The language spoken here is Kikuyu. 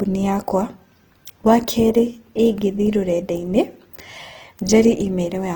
kambũni yakwa. Wakerĩ ingĩthiĩ rũrenda-inĩ, njarie imĩrũ